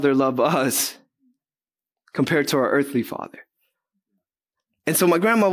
love us compared to our earthly Father. And so my grandma